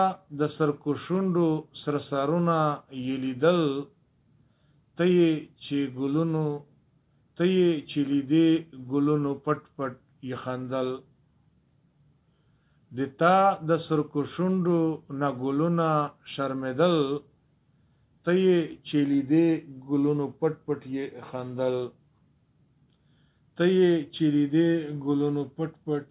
د سرکوشونډو سرسرونه یلیدل ته چې ګلونو ته چې لیدې ګلونو پټ پټ یخندل د تا د سرکوشونډو نه ګلونه شرمېدل ته چې لیدې ګلونو پټ پټ یې خندل ته یې چې لیدې ګلونو پټ پټ